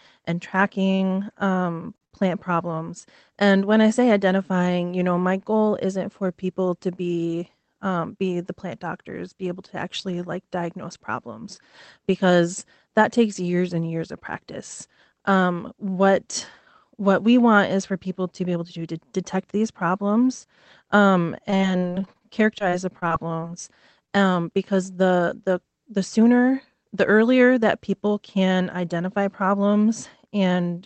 and tracking um, plant problems. And when I say identifying, you know, my goal isn't for people to be um, be the plant doctors, be able to actually like diagnose problems, because that takes years and years of practice. Um, what what we want is for people to be able to to detect these problems um, and characterize the problems um, because the, the, the sooner, the earlier that people can identify problems and,